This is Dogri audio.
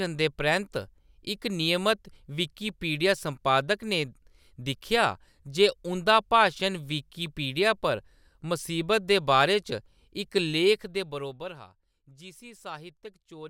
दे परैंत्त, इक नियमत विकिपीडिया संपादक ने दिक्खेआ जे उंʼदा भाशन विकिपीडिया पर मसीबत दे बारे च इक लेख दे बरोबर हा, जिसी साहित्यक चोरी